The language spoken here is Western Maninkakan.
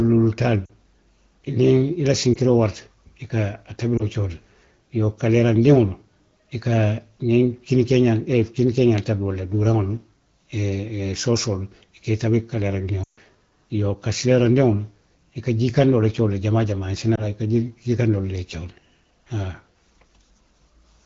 loolu taalu. niŋ i la sinkiroo warata i ka tabiroo ke wo le la. Iyoo kaleerandiŋolu, i ka kini keeňaa, niŋ, kini keeňaa tabi wo le la, duuraŋolu. soosoolu, i ka i tabi kaleerandiŋolu la. Iyoo kasiloorindiŋolu, i ka jii kandoo le ke wo la jamaa jamaa i si naa, i ka jii kandoo le ke wo la haa.